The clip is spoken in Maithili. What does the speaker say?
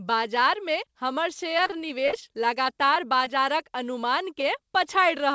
बाजारमे हमर शेयर निवेश लगातार बाजार क अनुमान के पछाडि